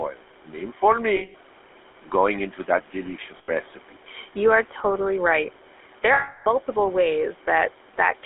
oil, named for me, going into that delicious recipe. You are totally right. There multiple ways that that